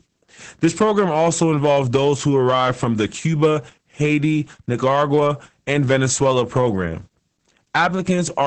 This program also involves those who arrive from the Cuba, Haiti, Nicaragua, and Venezuela program. Applicants are